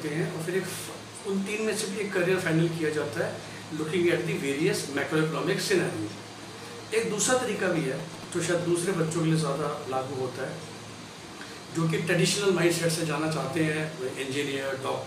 हैं और फिर एक उन तीन में से भी एक करियर फाइनल किया जाता है looking at the various macro economic scenario एक दूसरा तरीका भी है जो तो शायद दूसरे बच्चों के लिए ज़्यादा लागू होता है जो कि ट्रेडिशनल माइंडसेट से जाना चाहते हैं इंजीनियर डॉक्टर